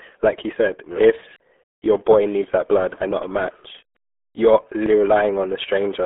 like he said, yeah. if your boy needs that blood and not a match, you're literally relying on the stranger